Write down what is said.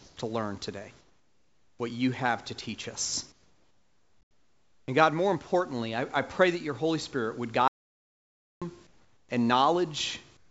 to learn today, what you have to teach us. And God, more importantly, I, I pray that your Holy Spirit would guide and knowledge